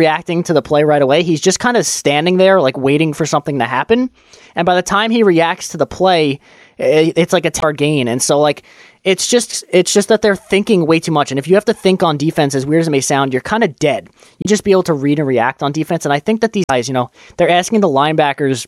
reacting to the play right away, he's just kind of standing there like waiting for something to happen. And by the time he reacts to the play, it's like a 10 yard gain. And so like it's just it's just that they're thinking way too much. And if you have to think on defense, as weird as it may sound, you're kind of dead. just be able to read and react on defense. And I think that these guys, you know, they're asking the linebackers